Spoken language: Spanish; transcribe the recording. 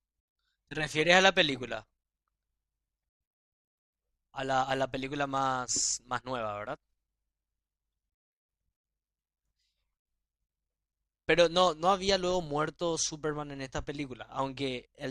¿Te refieres a la película? A la, a la película más, más nueva, ¿verdad? Pero no, no había luego muerto Superman en esta película, aunque al